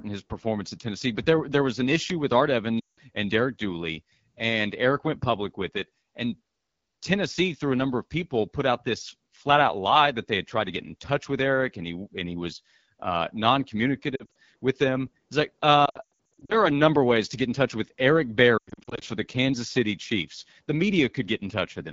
and his performance at Tennessee, but there there was an issue with Art Evans and Derek Dooley, and Eric went public with it, and Tennessee through a number of people put out this flat out lie that they had tried to get in touch with Eric, and he and he was uh, non communicative with them. He's like, uh, there are a number of ways to get in touch with Eric Berry, who plays for the Kansas City Chiefs. The media could get in touch with him,